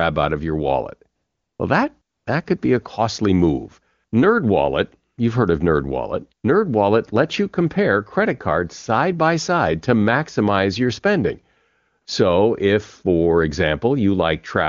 out of your wallet? Well, that, that could be a costly move. NerdWallet You've heard of NerdWallet. NerdWallet lets you compare credit cards side by side to maximize your spending. So, if, for example, you like travel